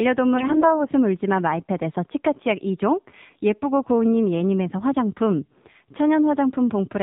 반려동물 한바웃음 울지마 마이패드에서 치카치약 2종, 예쁘고 고운님 예님에서 화장품, 천연 화장품 봉프레에서